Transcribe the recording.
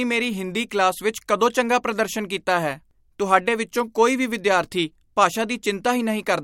ਮੇਰੀ ਹਿੰਦੀ ਕਲਾਸ ਵਿੱਚ ਕਦੋਂ ਚੰਗਾ ਪ੍ਰਦਰਸ਼ਨ ਕੀਤਾ ਹੈ? ਤੁਹਾਡੇ ਵਿੱਚੋਂ ਕੋਈ ਵੀ ਵਿਦਿਆਰਥੀ ਭਾਸ਼ਾ ਦੀ ਚਿੰਤਾ ਹੀ ਨਹੀਂ ਕਰਦਾ